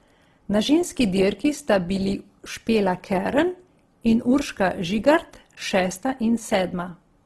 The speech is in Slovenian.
Na ženski dirki sta bili Špela Kern in Urška Žigart šesta in sedma.